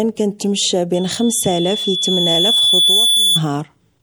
كنتمشي بين خمسلاف لتمن الاف خطوة فالنهار